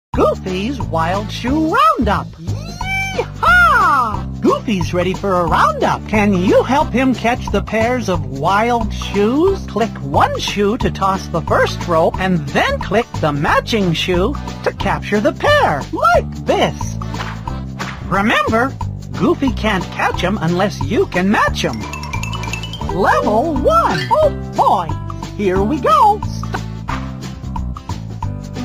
Goofy's Wild Shoe Roundup. Yeehaw! Goofy's ready for a roundup. Can you help him catch the pairs of wild shoes? Click one shoe to toss the first rope, and then click the matching shoe to capture the pair, like this. Remember, Goofy can't catch him unless you can match him. Level 1! Oh boy! Here we go!